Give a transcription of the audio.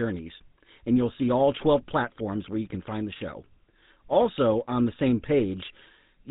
Journeys and you'll see all 12 platforms where you can find the show. Also, on the same page,